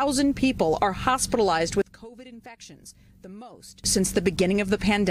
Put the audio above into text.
people are hospitalized with COVID infections, the most since the beginning of the pandemic.